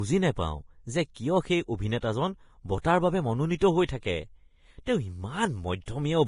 বুজি নাপাওঁ যে কিয় সেই অভিনেতাজন বঁটাৰ বাবে মনোনীত হৈ থাকে। তেওঁ ইমান মধ্যমীয়া